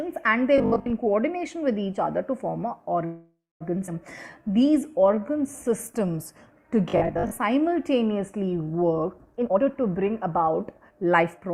and they work in coordination with each other to form an organ system. These organ systems together simultaneously work in order to bring about life